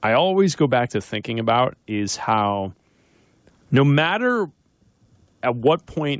I always go back to thinking about is how no matter at what point